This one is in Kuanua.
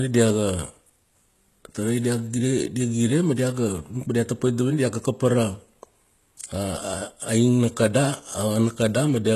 diaga, tarai dia ga gire, ga gire ma diaga nuk bea diata pait davitane. Diaga kapa ra, a ing na kada, a na na kada ma diaga